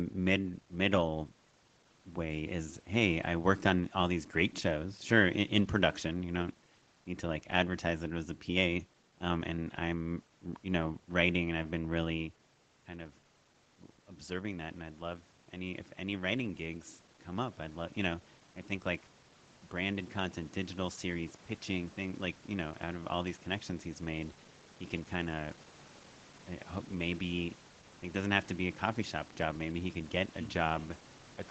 mid middle way is, hey, I worked on all these great shows. Sure, in, in production, you don't need to like advertise it as a PA. Um, and I'm, you know, writing, and I've been really kind of observing that. And I'd love any if any writing gigs come up. I'd love, you know, I think like branded content, digital series, pitching thing, like, you know, out of all these connections he's made, he can kind of eh, hope maybe like doesn't have to be a coffee shop job. Maybe he could get a mm-hmm. job, a